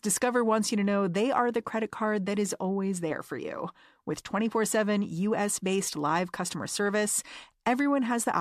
Discover wants you to know they are the credit card that is always there for you. With 24 7 US based live customer service, everyone has the